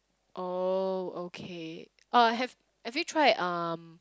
oh okay uh have have you tried um